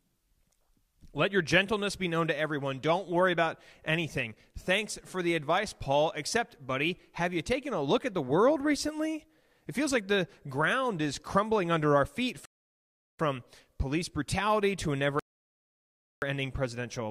Let your gentleness be known to everyone. Don't worry about anything. Thanks for the advice, Paul, except, buddy, have you taken a look at the world recently? It feels like the ground is crumbling under our feet from police brutality to a never ending presidential